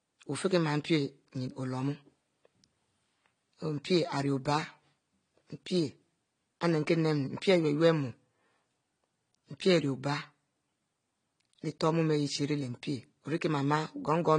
Ofie kie male mpie olumu, mpie ari obie mpie ari nkienen, ilelu mu mpie ari obieh leh utue ari yeh ire leh mpie